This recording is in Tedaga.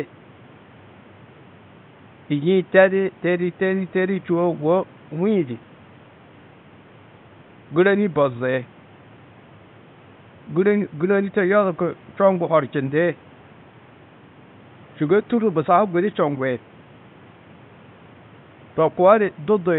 Yî-ĩ tedi, tedî, tedî, tedî čûwo, wô hûi-ĩ di gûroni bozi. Gûroni, gûroni to yodurku čongu horčindi sûgoi tûrru busau gudi čongi to koo di du